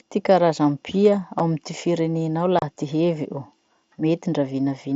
ty karazam-pia ao amy ty firenenao laha ty hevy o? Mety ndra vinavina